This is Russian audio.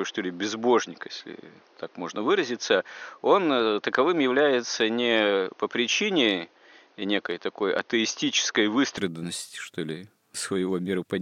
что ли, безбожник, если так можно выразиться, он э, таковым является не по причине некой такой атеистической выстраданности, что ли, своего